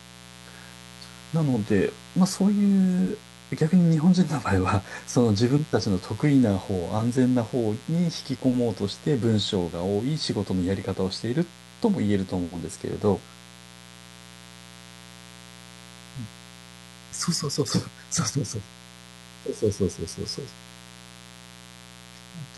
なので、まあ、そういう、逆に日本人の場合は、その自分たちの得意な方、安全な方に引き込もうとして文章が多い仕事のやり方をしているとも言えると思うんですけれど、そうそうそうそう、そうそうそう、そうそうそうそうそうそう